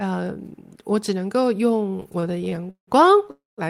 呃，我只能够用我的眼光来